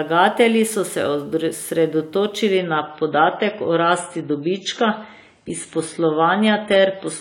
Vlagatelji so se osredotočili na podatek o rasti dobička iz poslovanja ter